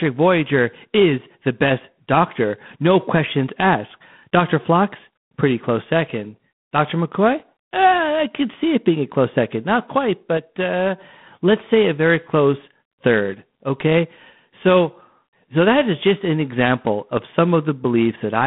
Trek Voyager is the best doctor. No questions asked. Dr. Phlox, pretty close second. Dr. McCoy, uh, I could see it being a close second. Not quite, but uh, let's say a very close third. Okay. So, so that is just an example of some of the beliefs that I